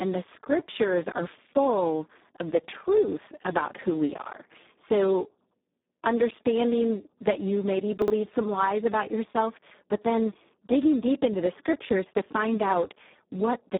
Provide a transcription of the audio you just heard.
And the scriptures are full of the truth about who we are. So, understanding that you maybe believe some lies about yourself, but then digging deep into the scriptures to find out what the